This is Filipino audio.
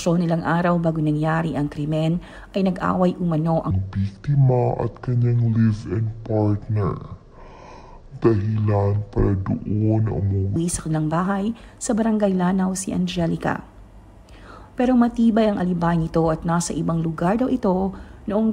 nilang araw bago nangyari ang krimen, ay nag-away umano ang biktima at kanyang live-in partner. Dahilan para doon na umuwi sa kanilang bahay sa barangay Lanaw si Angelica pero matibay ang alibay nito at nasa ibang lugar daw ito noong